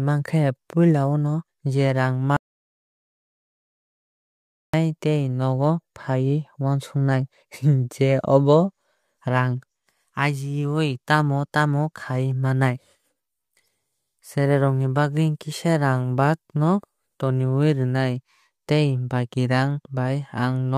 mankhe puila o no je raang nai tei nogo fawui wansuknai je abo raang abi tamo tamo khai manai. Cherrai rok ni bagwui kisa raang bak o no tonwui rwnai tei baki raang bai